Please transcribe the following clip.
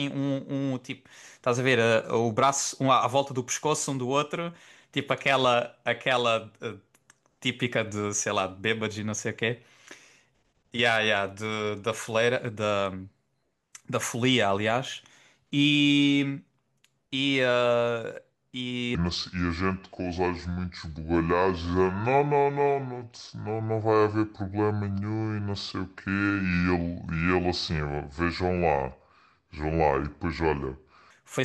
um, um tipo, estás a ver, eh, o braço um à à volta do pescoço um do outro, tipo aquela, aquela eh, típica de, sei lá, de bêbados e não sei o quê. Yeah, yeah, de, da foleira, da da folia, aliás, e, e, ah, e, não e a gente com os olhos muito esbugalhados dizendo não, não, não, não, te- não, não vai haver problema nenhum e não sei o quê, e ele, e ele assim, vejam lá, vejam lá, e depois olha, foi-se